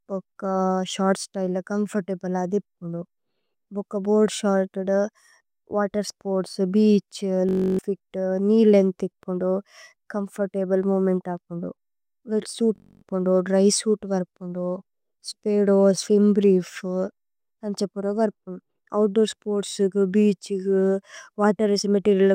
വുക്ക short style comfortable അദ്ദി ഉപ്പോന്ദോ। വുക്ക board short water sports, beach, fit. Knee length ഉപ്പോന്ദോ ഛോമ്ഫോര്തബ്ലേ മോവേമേന്ത് ഉപ്പോന്ദോ। വേത്സുഇത് വര്പ്പോന്ദോ ദ്ര്യ് സുഇത് വര്പ്പോന്ദോ സ്പീദോ സ്വിമ്। ബ്രിഏഫ് അന്ഛേ പോരോ വര്പ്പോന്ദോ outdoor sports. Beach water race material